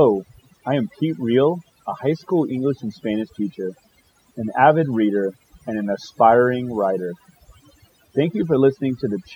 Hello, I am Pete Riehl, a high school English and Spanish teacher, an avid reader, and an aspiring writer. Thank you for listening to the